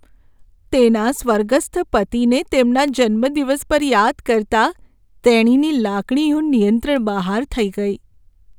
તેના સ્વર્ગસ્થ પતિને તેમના જન્મદિવસ પર યાદ કરતાં તેણીની લાગણીઓ નિયંત્રણ બહાર થઈ ગઈ.